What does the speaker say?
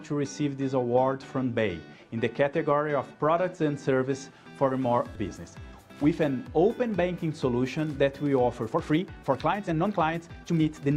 to receive this award from BAI in the category of products and service for more business with an open banking solution that we offer for free for clients and non-clients to meet the